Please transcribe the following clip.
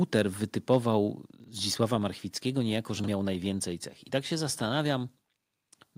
wytypował Zdzisława Marchwickiego niejako, że miał najwięcej cech. I tak się zastanawiam